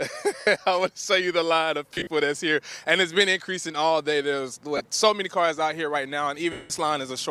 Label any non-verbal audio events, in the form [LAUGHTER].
[LAUGHS] I want to show you the line of people that's here. And it's been increasing all day. There's what so many cars out here right now. And even this line is a short